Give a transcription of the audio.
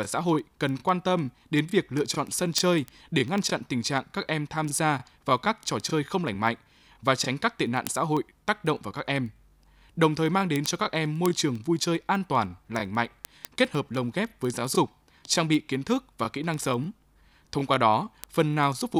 và xã hội cần quan tâm đến việc lựa chọn sân chơi để ngăn chặn tình trạng các em tham gia vào các trò chơi không lành mạnh và tránh các tệ nạn xã hội tác động vào các em. Đồng thời mang đến cho các em môi trường vui chơi an toàn, lành mạnh, kết hợp lồng ghép với giáo dục, trang bị kiến thức và kỹ năng sống. Thông qua đó, phần nào giúp phụ